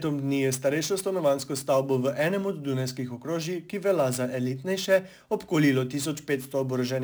letom dni je starejšo stanovanjsko stavbo v enem od dunajskih okrožij, ki velja za elitnejše, obkolilo tisoč petsto oboroženih